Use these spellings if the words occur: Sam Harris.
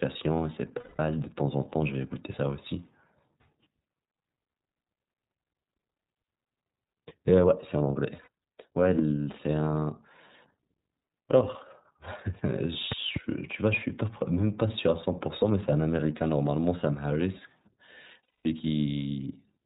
l'application et c'est pas mal. De temps en temps, je vais écouter ça aussi. Et ouais, c'est en anglais. Ouais, l- c'est un. Alors, euh, je- tu vois, je suis pas, pr- même pas sûr à 100% mais c'est un Américain normalement, Sam Harris. Celui qui.